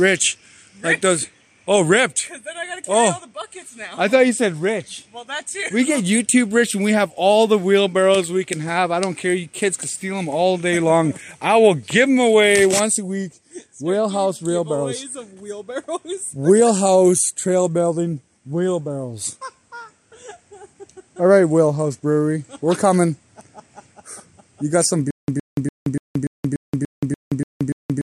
rich. rich. Like those. Oh, ripped. Because then I gotta carry oh. all the buckets now. I thought you said rich. Well, that's it. We get YouTube rich and we have all the wheelbarrows we can have. I don't care. You kids can steal them all day long. I will give them away once a week. So Wheelhouse wheelbarrows. of wheelbarrows. Wheelhouse trail building wheelbarrows. all right, Wheelhouse Brewery, we're coming. You got some beer